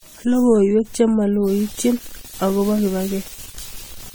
Logoywek chemaloityin agoba kibaki